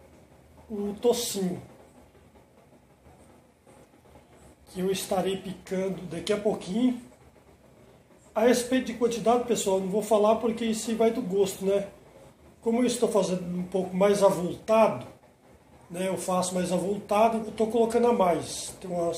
o tocinho que eu estarei picando daqui a pouquinho. A respeito de quantidade, pessoal, não vou falar porque isso vai do gosto, né? Como eu estou fazendo um pouco mais avultado, né? Eu faço mais avultado, eu estou colocando a mais. Tem então, umas,